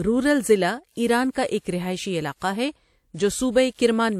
rural ضلع Iran کا ایک رہائشی علاقہ ہے جو صوبہ کرمان